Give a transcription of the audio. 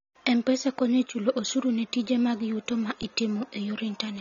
M-Pesa konyo e chulo osuru ne tije mag yuto ma itimo e yor intanet.